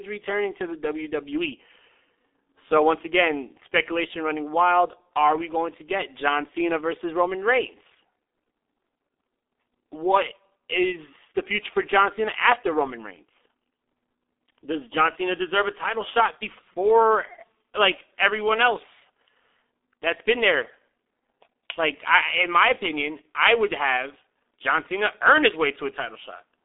is returning to the WWE. So, once again, speculation running wild. Are we going to get John Cena versus Roman Reigns? What is the future for John Cena after Roman Reigns? Does John Cena deserve a title shot before, like, everyone else that's been there? Like, I, in my opinion, I would have John Cena earn his way to a title shot.